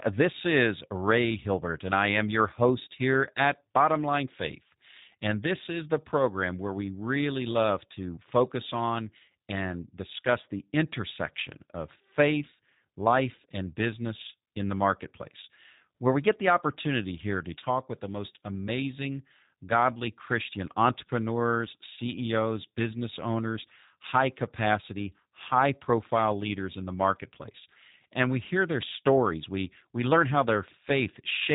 This is Ray Hilbert, and I am your host here at Bottom Line Faith. And this is the program where we really love to focus on and discuss the intersection of faith, life, and business in the marketplace, where we get the opportunity here to talk with the most amazing godly Christian entrepreneurs, CEOs, business owners, high capacity, high profile leaders in the marketplace and we hear their stories. We, we learn how their faith shapes